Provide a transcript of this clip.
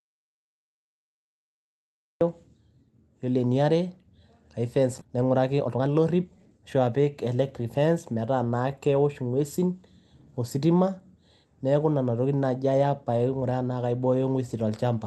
Iyiolo eniare naa kaifence nan'uraki oltungani orip, ashu apik electric fence metaa naa keosh ing'uesin ositima. Neaku inena tokitin naji aya pee adol tenaa kaibooyo ing'uesin tolchamba.